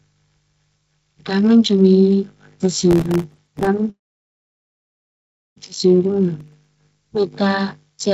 daa mebetsie kortsee. ͻwͻ dɛ mohwehwɛ mu na muhu ahorow a ͻwͻ mu na metsietsie ne nyinara. Ihu dɛ sɛ etsietsie